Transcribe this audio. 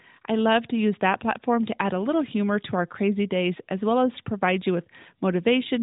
I love to use that platform to add a little humor to our crazy days, as well as to provide you with motivation